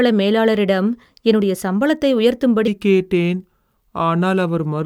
மேலாளரிடம் என்னுடைய சம்பளத்தை உயர்த்தும்படி கேட்டேன் ஆனால் அவர்